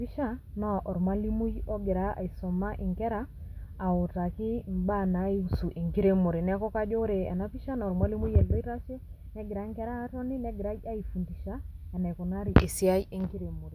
naa ormalimui ogira aisuma inkera, autaki imbaa naiusu enkiremore. Neeku kajo ore enapisha na ormalimui ele oitashe, negira nkera atoni, negira ai fundisha ,enaikunari esiai enkiremore.